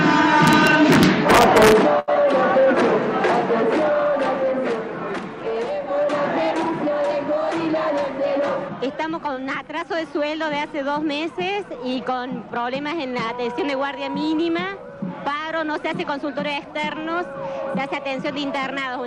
Estamos con atraso de sueldo de hace dos meses y con problemas en la atención de guardia mínima, paro, no se hace consultorios externos, se hace atención de internados